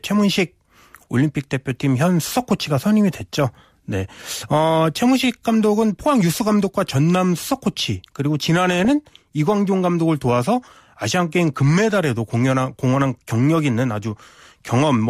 최문식 올림픽 대표팀 현 수석 코치가 선임이 됐죠. 네. 어, 최무식 감독은 포항 유스 감독과 전남 수석 코치, 그리고 지난해에는 이광종 감독을 도와서 아시안게임 금메달에도 공연한, 공헌한 경력 있는 아주 경험, 뭐